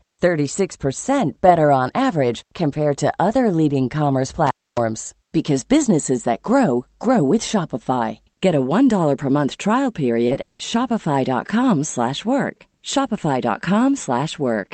36% better on average compared to other leading commerce platforms because businesses that grow grow with Shopify. Get a $1 per month trial period shopify.com/work. shopify.com/work.